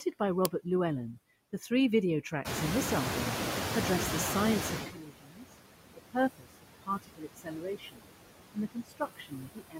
by Robert Llewellyn, the three video tracks in this album address the science of collisions, the purpose of particle acceleration, and the construction of the